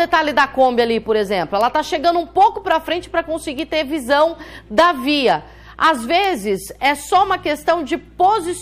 detalhe da Kombi ali, por exemplo, ela tá chegando um pouco para frente para conseguir ter visão da via. Yeah. Às vezes é só uma questão de